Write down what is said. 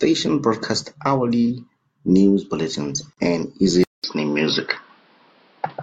station broadcast hourly news bulletins and easy listening music.